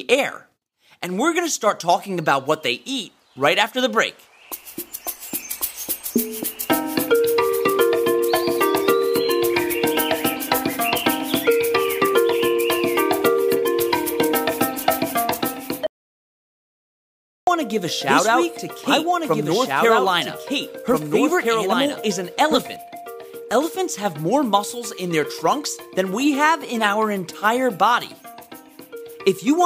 air and we're going to start talking about what they eat right after the break. want to give a shout out to Kate from North Carolina. Her favorite animal is an elephant. Elephants have more muscles in their trunks than we have in our entire body. If you want